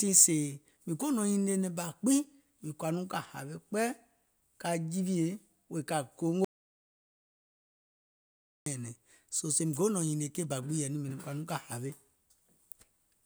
sèè mìŋ go nɔ̀ɔ̀ŋ nyìnìè nɛ̀ŋ gbiŋ mìŋ kɔ̀ȧ nɔŋ ka hawe kpɛ, ka jiwiè wèè ka gongò, nyɛ̀nɛ̀ŋ, soo sèèìm go nɔ̀ŋ nyìnìè keì ɓȧ gbiŋ yɛ̀ì nɔŋ mìŋ nyɛnɛŋ mìŋ kɔ̀ȧ nɔŋ ka hawe.